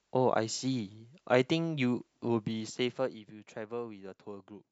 oh I see I think you would be safer if you travel with a tour group